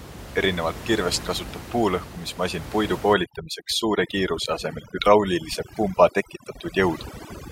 Erinevalt kirvest kasutab puulõhkumismasin puidu poolitamiseks suure kiiruse asemel hüdraulilise pumba tekitatud jõudu.